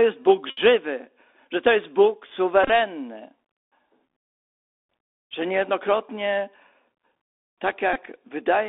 jest Bóg żywy, że to jest Bóg suwerenny, że niejednokrotnie, tak jak wydaje